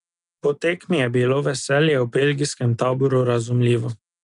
Po tekmi je bilo veselje v belgijskem taboru razumljivo.